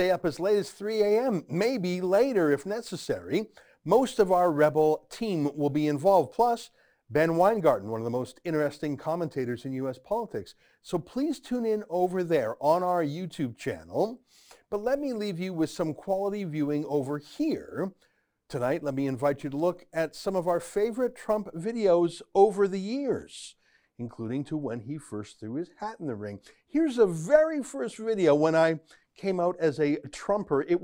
up as late as 3 a.m., maybe later if necessary. Most of our Rebel team will be involved. Plus, Ben Weingarten, one of the most interesting commentators in U.S. politics. So please tune in over there on our YouTube channel. But let me leave you with some quality viewing over here. Tonight, let me invite you to look at some of our favorite Trump videos over the years, including to when he first threw his hat in the ring. Here's a very first video when I came out as a Trumper. It